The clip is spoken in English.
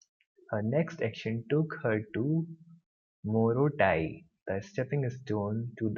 Her next action took her to Morotai, the stepping stone to